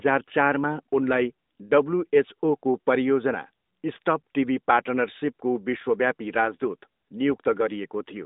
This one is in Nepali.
हजार चारमा उनलाई डब्लुएचओको परियोजना स्टप टिबी पार्टनरसिपको विश्वव्यापी राजदूत नियुक्त गरिएको थियो।